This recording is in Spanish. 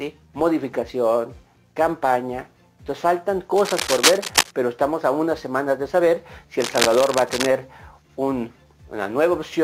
modificación, campaña. Entonces faltan cosas por ver, pero estamos a unas semanas de saber si El Salvador va a tener una nueva opción,